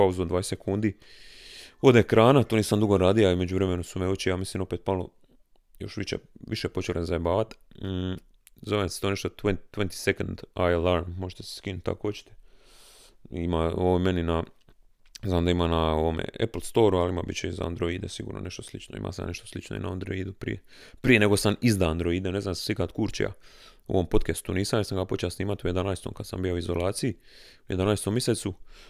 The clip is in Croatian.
pauzu od 20 sekundi od ekrana, to nisam dugo radio, a među vremenu su me oči, ja mislim, opet palo još više, više počeo zajebavati. Mm, se to nešto 20, Second second Alarm, možete se skinuti tako hoćete. Ima ovo meni na, znam da ima na ovome Apple store ali ima biće će i za Androide sigurno nešto slično. Ima sam nešto slično i na Androidu prije. Prije nego sam izda Androide, ne znam se kad kurčija u ovom podcastu nisam, jer sam ga počeo snimati u 11. kad sam bio u izolaciji, u 11. mjesecu.